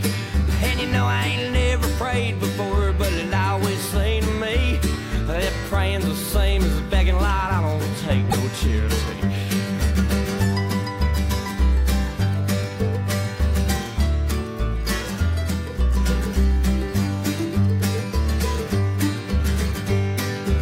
And you know, I ain't never prayed before. man's the same as begging light. I don't take no charity.